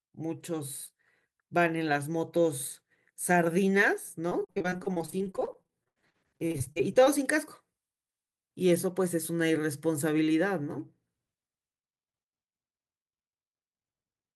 muchos van en las motos sardinas, ¿no? Que van como cinco, este, y todos sin casco. Y eso pues es una irresponsabilidad, ¿no?